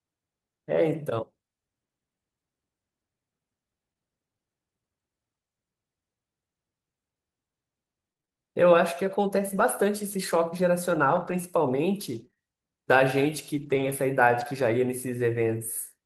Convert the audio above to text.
É, então. Eu acho que acontece bastante esse choque geracional, principalmente da gente que tem essa idade que já ia nesses eventos